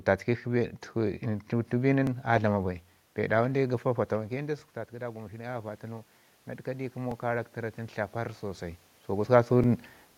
tat- tatə kishi bin səku ntutu bin a dlama bai bee dawu gafo fatawanke in səku tatə kida gafa gəmu shirin ayawau vəd tunu na dəkadi kəmu karak təra tun Haparr sosai, so gusku gasau